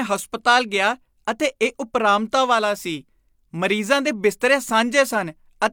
ਹਸਪਤਾਲ ਗਿਆ ਅਤੇ ਇਹ ਉਪਰਾਮਤਾ ਵਾਲਾ ਸੀ। ਮਰੀਜਾਂ ਦੇ ਬਿਸਤਰੇ ਸਾਂਝੇ ਸਨ